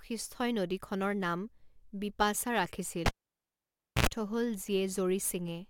বশিষ্ঠই নদীখনৰ নাম বিপাশা ৰাখিছিল অৰ্থ হ'ল যিয়ে জৰী ছিঙে।